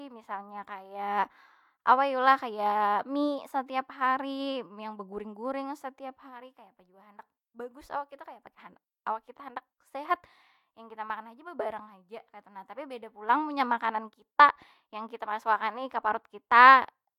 misalnya kaya apa yu lah? Kaya mie satiap hari, mie yang beguring- guring satiap hari, kayapa jua handak bagus awak kita, kayapa kita handak awak kita handak sehat? Nang kita makan aja bebarang haja kaytu nah. Tapi beda pulang munnya makanan kita, yang kita masuk akan ni kaparut kita,